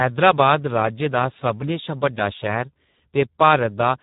हैदराबाद राज्य दा सभनें शा बड्डा शैह्‌र ते भारत दा